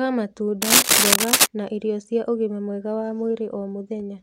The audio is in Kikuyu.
matunda, mboga, na irio cia ũgima mwega wa mwĩrĩ o mũthenya.